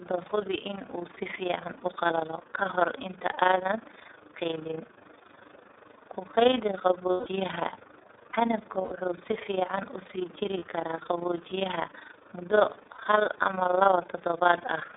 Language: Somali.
hubii inu suficaan uu uqalalo, kahor inti adhan keedin, kukeydi qawojiyaha, canabka wuxu sufican usijirikara qawojiyaxa mudo hal ama lawo tadawat ah.